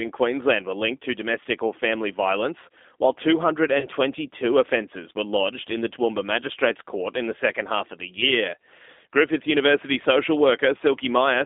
in Queensland were linked to domestic or family violence, while 222 offences were lodged in the Toowoomba Magistrates Court in the second half of the year. Griffith University social worker Silke Meyer